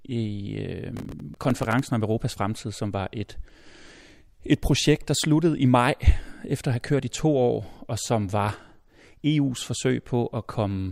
i øh, konferencen om Europas fremtid, som var et, et projekt, der sluttede i maj, efter at have kørt i to år, og som var EU's forsøg på at komme